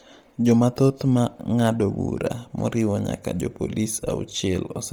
Jomathoth ma ng’ado bura, moriwo nyaka jopolisi auchiel,